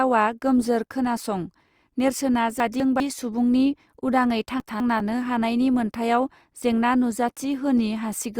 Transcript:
रावा गोमजोर खोनासं, नेर्सोना जोंबादि सुबुंनि उदाङै थांना थानो हानायनि मोन्थायाव जेंना नुजाथि होनी हासिगौ